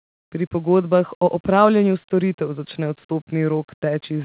Pri pogodbah o opravljanju storitev začne odstopni rok teči